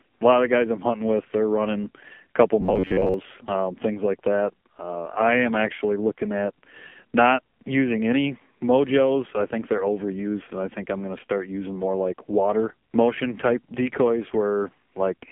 a lot of the guys I'm hunting with, they're running a couple mojos, um, things like that. Uh, I am actually looking at not using any mojos. I think they're overused. I think I'm going to start using more like water motion type decoys where like